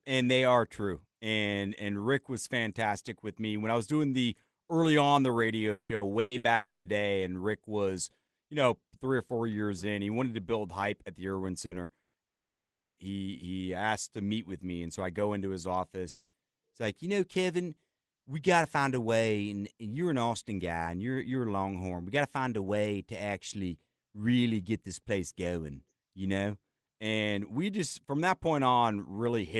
and they are true. And and Rick was fantastic with me when I was doing the early on the radio show way back day and Rick was, you know, 3 or 4 years in. He wanted to build hype at the Erwin Center he he asked to meet with me and so I go into his office. It's like, "You know, Kevin, we got to find a way and, and you're an Austin guy and you're you're a Longhorn. We got to find a way to actually really get this place going, you know? And we just, from that point on, really hit